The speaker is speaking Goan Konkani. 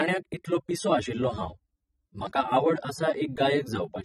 गाण्याक इतलो पिसो आशिल्लों हांव. म्हाका आवड आसा एक गायक जावपाची.